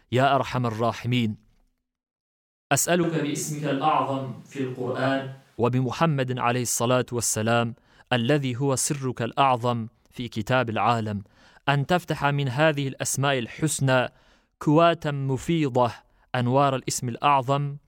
يا ارحم الراحمين اسالك باسمك الاعظم في القران وبمحمد عليه الصلاه والسلام الذي هو سرك الاعظم في كتاب العالم أن تفتح من هذه الأسماء الحسنى كواتا مفيضة أنوار الاسم الأعظم